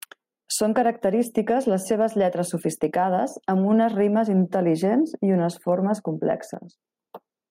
Són característiques les seves lletres sofisticades, amb unes rimes intel·ligents i unes formes complexes.